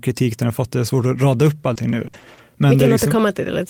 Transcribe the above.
kritik den har fått. Det är svårt att rada upp allting nu. Men vi kan liksom... återkomma till det lite